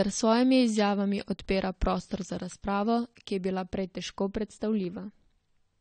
s svojimi izjavami odpira prostor za razpravo, ki je bila prej težko predstavljiva.